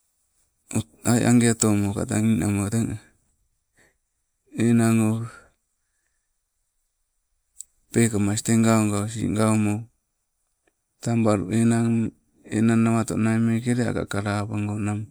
enang o, pekamas te gaugausi gaumo, tanbalu enan, enan nawato nai mekeleaka kalapago,